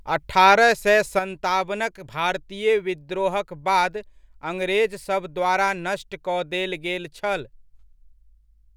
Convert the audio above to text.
अठारह सए सताबनक भारतीय विद्रोहक बाद अंग्रेजसभ द्वारा नष्ट कऽ देल गेल छल।